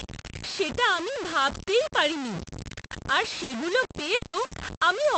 সেটা আমি ভাবতেই পারিনি, আর সেগুলো পেয়ে তো আমি